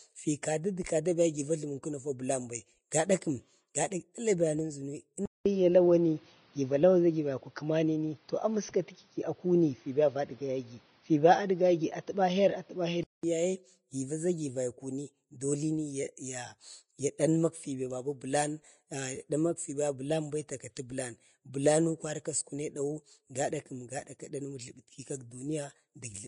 kada də kadagi va jləmi fa bəlan bai, gadakəm, gadak dalaben nən ʒəmu indai ya lawani gi va lawaʒa yalka kəmanini to a məskati kaiki akoni, fi ba adga yagi atəba her atəba nerbii yaye giʒa vagi yaikoni doline ya ya dalmakfe babi bəlan, bəlanu kwari kaskunai adau gadakəm, gada ka dalini jluwutki kak duniya dək